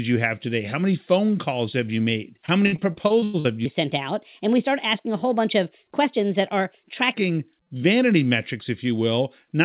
you have today? How many phone calls have you made? How many proposals have you sent out? And we start asking a whole bunch of questions that are tracking vanity metrics, if you will, not